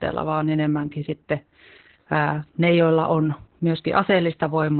periaatteella, vaan enemmänkin sitten ää, ne, joilla on myöskin aseellista voimaa,